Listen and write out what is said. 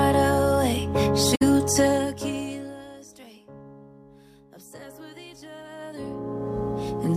away, shoot tequila straight, obsessed with each other, and